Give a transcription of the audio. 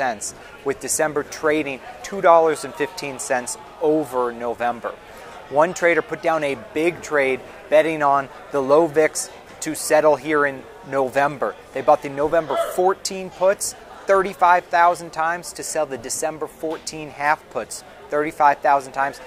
with December trading $2.15 over November. One trader put down a big trade betting on the low VIX to settle here in November. They bought the November 14 puts 35,000 times to sell the December 14 half puts 35,000 times.